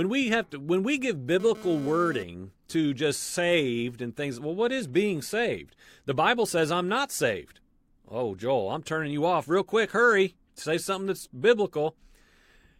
we have to, when we give biblical wording to just saved and things, well, what is being saved? The Bible says, I'm not saved. Oh, Joel, I'm turning you off real quick. Hurry, say something that's biblical.